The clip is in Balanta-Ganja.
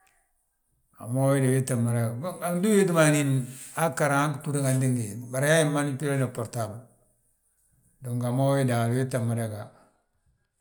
a mo we de wii tta mada gaa. Ndu uwéeti mo anín, aa ggaraŋ, aa ttúur ganti ngi wil, bari hee manibilena bbortabulu. Dong a mo we daal wii tta mada ga.